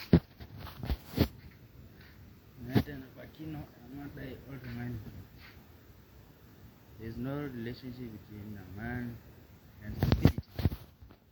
meeta enabikinore emadai oltungani